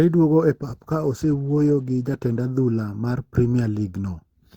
duogo e pap ka osewuoyo gi jatend adhula mar premier league no.